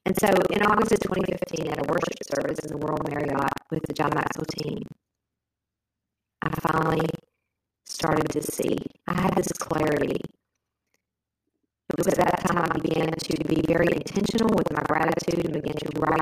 and so in august of 2015 at a worship service in the world marriott with the john maxwell team i finally started to see I had this clarity. It was at that time I began to be very intentional with my gratitude and began to write